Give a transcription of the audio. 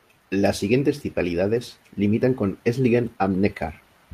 Las siguientes municipalidades limitan con Esslingen am Neckar.